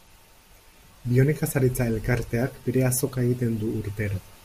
Bionekazaritza elkarteak bere azoka egiten du urtero.